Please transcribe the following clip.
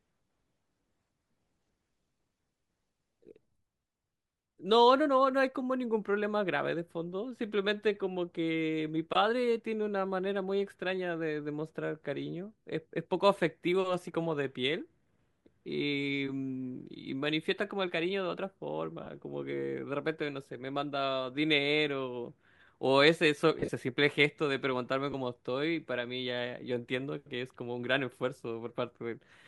No, no, no, no hay como ningún problema grave de fondo. Simplemente como que mi padre tiene una manera muy extraña de, de mostrar cariño. Es, es poco afectivo, así como de piel. Y, mm, y manifiesta como el cariño de otra forma. Como que de repente, no sé, me manda dinero. O ese, eso- ese simple gesto de preguntarme cómo estoy, para mí ya yo entiendo que es como un gran esfuerzo por parte de él.